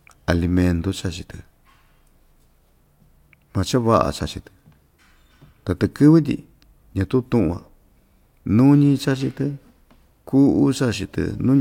alimentu chachi‑tɨ maa cha vaꞌa chachi‑tɨ ta tɨkɨ́vɨ́ tyi ñatuu tuꞌun van nuñi chachi‑tɨ kuꞌu chachi‑tɨ nuu